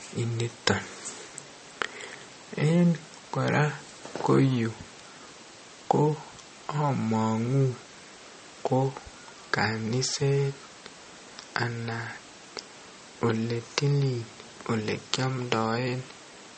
nito koraa amangun kolee koot nekiombdoei